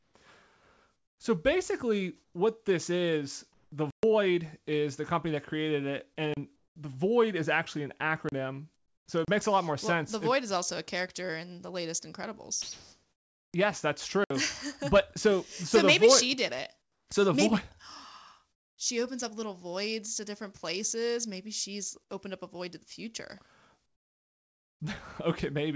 so basically, what this is, the Void is the company that created it, and the Void is actually an acronym, so it makes a lot more well, sense. The Void it, is also a character in the latest Incredibles. Yes, that's true. but so so, so maybe she did it. So the void she opens up little voids to different places. Maybe she's opened up a void to the future. okay, maybe.